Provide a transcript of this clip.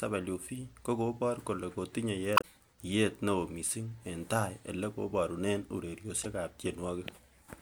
SWV,ko kobor kole kotiny iyet neo missing en tai ele kiborunen ureriosiekab tienwogik.